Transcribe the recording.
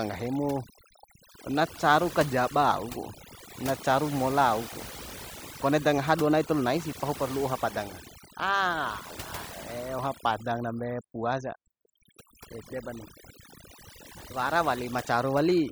nggahimu na caru kajaba au ku na caru mola au ku kone da ngaha dua nai tolu naisih pahupar lu'u oha padang ka alae oha padang rambe puasa ede pani wara walik ma caru wali